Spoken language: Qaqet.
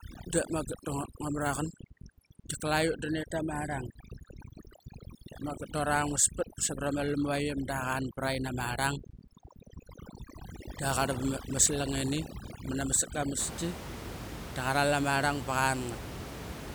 dep mangat dungamaraqan katika laiutdan ip tamar rang. Dep mangat dora ngmas pat ba savarana lamuiqi ima doqan braiqi nama rong mada qarap ama slanginini mana ama sagamaski daqaral ama rang banqangat